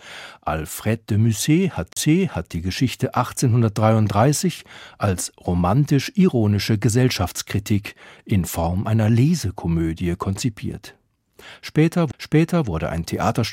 Alfred de Musset hat die Geschichte 1833 als romantisch-ironische Gesellschaftskritik in Form einer Lesekomödie konzipiert. Später wurde ein Theaterstück